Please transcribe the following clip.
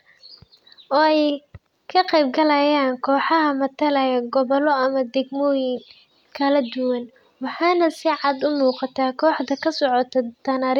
oo ay ka qaybgalayaan kooxo matalaya gobollo ama degmooyin kala duwan, waxaana si cad u muuqata kooxda ka socota Tana